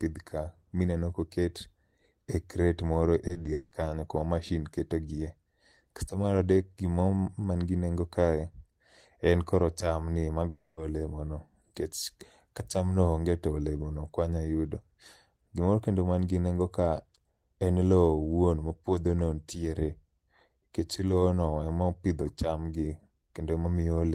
ka mineno koket e kret moro e diere kanyo, koma mashin ketogi e. Kasto maradek gimoro man gi nengo kae en koro cham ni magolo olemo no. Kech ka chamno onge to olemono ok wanya yudo. Gimoro kendo man gi nengo ka en lo owuon ma puodho no nitiere. Kech lo no emopidho cham gi kendo emamiyo